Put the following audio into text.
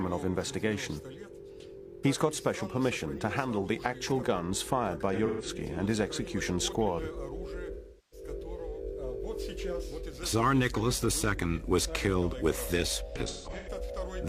Romanov investigation. He's got special permission to handle the actual guns fired by Yurovsky and his execution squad. Tsar Nicholas II was killed with this pistol.